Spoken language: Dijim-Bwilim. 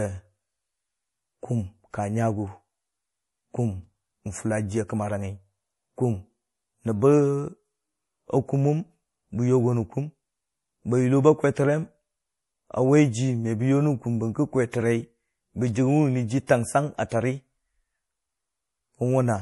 kʊm ka nyəgʊ kʊm n'fʊlə jiyə kamərəngngi kʊm nəb bə kʊmmən bə yogo nən kʊm, bə yʊlobə kwitirəm ə waiji me bəyo rə kʊm bərki kwitirəi bə rə kʊm bərki kwitirəi bə jəg gən wʊni ji ə təngbəng ə təri kan wʊnə.